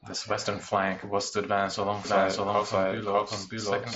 This western flank was to advance alongside Karl von Bülow's Second